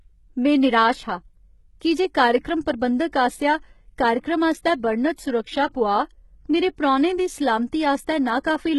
में निराश हा की जे कार्यक्रम प्रबंधक आसेआ कार्यक्रम आस्तै बर्णत सुरक्षा पुआऽ मेरे परौह्नें दी सलामती आस्तै नाकाफी